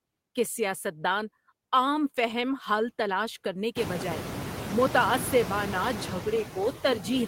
کہ سیاست دان عام فہم حل تلاش کرنے کے بجائے متعصبانہ جھگڑے کو ترجیح